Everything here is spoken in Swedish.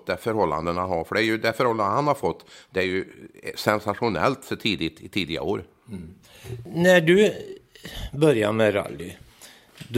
det förhållanden han har. För det är ju det förhållanden han har fått, det är ju eh, sensationellt så tidigt i tidiga år. Mm. När du började med rally,